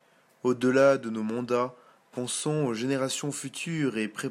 Au-delà de nos mandats, pensons aux générations futures et